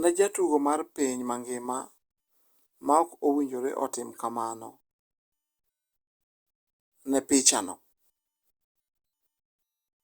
"""Ne jatugo mar piny mangima ma ok owinjore otim kamano, ne pichano."